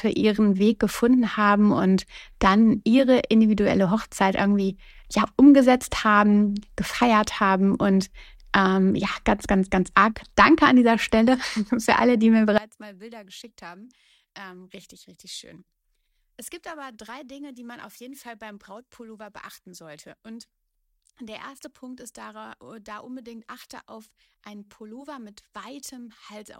ihren Weg gefunden haben und dann ihre individuelle Hochzeit irgendwie ja umgesetzt haben, gefeiert haben und ähm, ja, ganz, ganz, ganz arg. Danke an dieser Stelle für alle, die mir bereits mal Bilder geschickt haben. Ähm, richtig, richtig schön. Es gibt aber drei Dinge, die man auf jeden Fall beim Brautpullover beachten sollte. Und der erste Punkt ist da, äh, da unbedingt achte auf einen Pullover mit weitem